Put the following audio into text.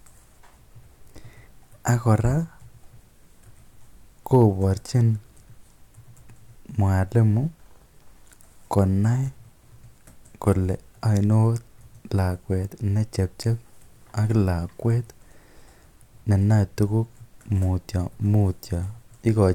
ak kora koborchin mwalimu konai kolee ainon lakwet ne chepchep ak lakwet nenoe tukuk mutio mutio